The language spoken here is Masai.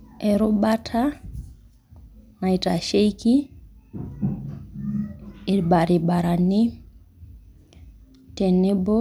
erubata naitasheiki irbaribarani tenebo